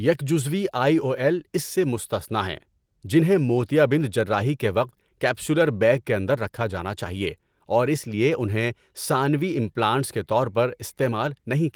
یک جزوی I O L S سے مستثنیٰ ہیں، جنہیں موتیابند جراحی کے وقت کیپسولر بیگ کے اندر رکھا جانا چاہیے اور اس لیے انہیں ثانوی امپلانٹس کے طور پر استعمال نہیں